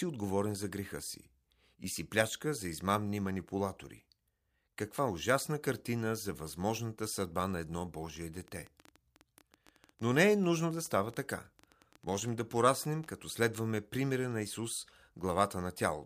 отговорен за греха си. И си плячка за измамни манипулатори. Каква ужасна картина за възможната съдба на едно Божие дете. Но не е нужно да става така. Можем да пораснем, като следваме примера на Исус, главата на тялото.